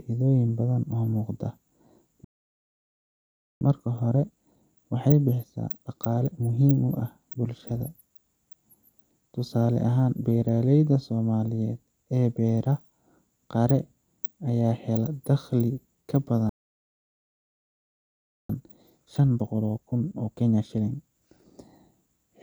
faa’iidooyin badan oo muuqda. Marka hore, waxay bixisaa ilo dhaqaale oo muhiim ah. Tusaale ahaan, beeralayda somaliyeed ee beeray qare, ayaa helay dakhli ka badan shanboqol oo kun oo kenyan shilling